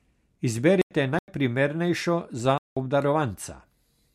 Izberite najprimernejšo obdarovanca.